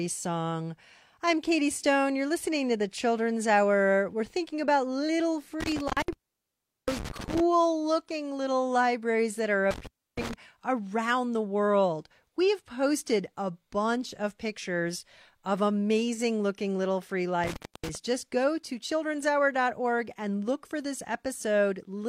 song. I'm Katie Stone. You're listening to the Children's Hour. We're thinking about little free cool looking little libraries that are around the world. We've posted a bunch of pictures of amazing looking little free libraries. Just go to children'shour.org and look for this episode,